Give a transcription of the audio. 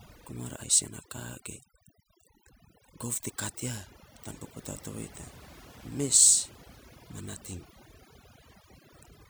kumar a isen na kaa ge gov te kat ya tan puputa ta tovei ta mes ma nating